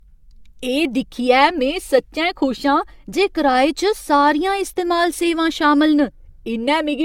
एह् दिक्खियै में सच्चैं खुश आं जे कराए च सारियां इस्तेमाल सेवां शामल न। इ'न्नै मिगी